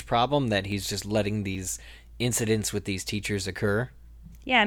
problem. That he's just letting these incidents with these teachers occur. Yeah, I